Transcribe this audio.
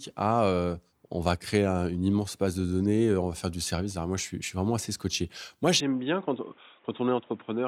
Ah, euh, on va créer une immense base de données, on va faire du service. Alors moi, je suis, vraiment assez scotché. Moi, j'aime bien quand, on est entrepreneur